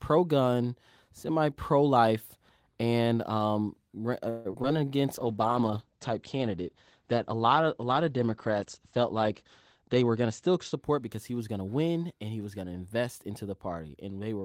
pro gun, semi pro life, and um, re- uh, run against Obama type candidate that a lot of a lot of Democrats felt like they were going to still support because he was going to win and he was going to invest into the party. And they were